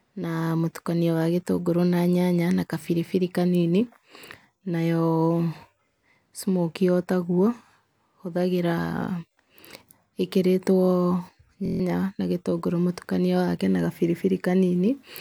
na mũtukanio wa gĩtũngũrũ na nyanya na kabiribiri kanini nayo smokie o tagũo hũthagĩra ĩkĩrĩtwo nyanya na gĩtũngũrũ mũtukanio wake na gabiribiri kanini